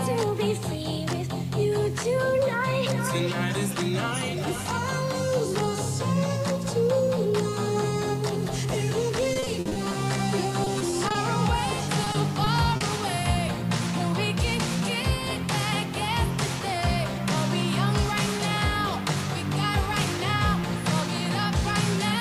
to be free with you tonight. Tonight is the night.